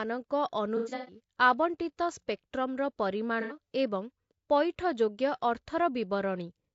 ଅନୁଯାୟୀ ଆବଣ୍ଟିତ ସ୍ପେକ୍ଟ୍ରମର ପରିମାଣ ଏବଂ ପଇଠଯୋଗ୍ୟ ଅର୍ଥର ବିବରଣୀ